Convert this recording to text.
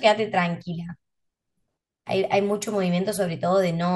quédate tranquila. Hay, hay mucho movimiento, sobre todo de